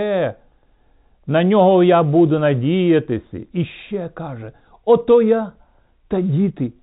на нього я буду надіятися. І ще каже: Ото я та діти,